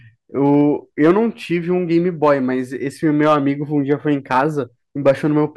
eu, eu não tive um Game Boy, mas esse meu amigo um dia foi em casa e baixou no meu